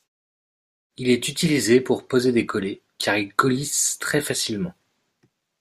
Il est utilisé pour poser des collets, car il coulisse très facilement.